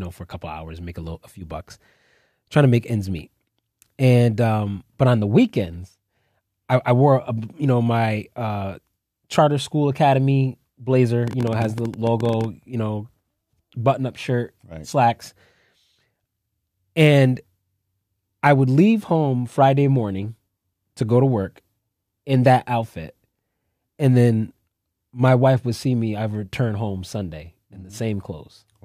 know, for a couple hours, make a little, a few bucks, trying to make ends meet. And um, but on the weekends, I, I wore, a, you know, my uh, charter school academy blazer. You know, has mm-hmm. the logo. You know, button up shirt, right. slacks, and I would leave home Friday morning to go to work in that outfit, and then my wife would see me. I would return home Sunday in the mm-hmm. same clothes.